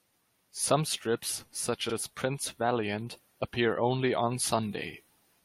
Some strips, such as "Prince Valiant" appear only on Sunday.